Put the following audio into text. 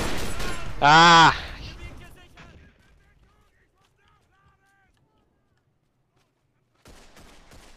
Ah.